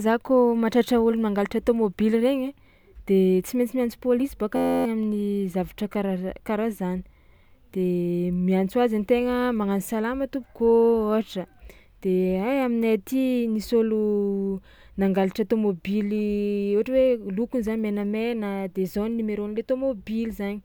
za kôa mahatratra ôlo mangalatra tômôbily regny de tsy maintsy miantso pôlisy bôka an-tegna amin'ny zavatra karaha ra- karaha zany de miantso azy an-tegna magnano: salama tompoko ô, ôhatra; de ay aminay aty nisy ôlo nangalatra tômôbily ohatra hoe lokony zany menamena de zao ny numéro-n'le tômôbily zany